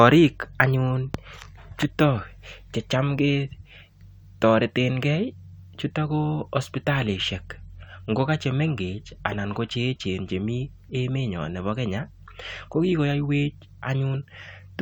Korik anyun chuto che cham ketoretengei chuto ko hospitalishek ngoka che mengech anan ko cheechen chemi emetnyo nebo Kenya ko kikoyoywech anyun